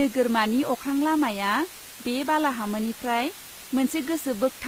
नोगोरमानि अख्रांलामाया बे बालाहामानिफ्राय मोनसे गोसो